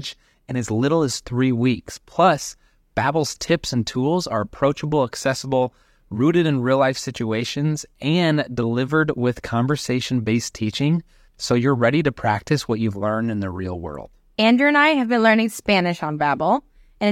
in as little as 3 weeks. Plus, Babbel's tips and tools are approachable, accessible, rooted in real-life situations, and delivered with conversation-based teaching so you're ready to practice what you've learned in the real world. Andrew and I have been learning Spanish on Babbel, and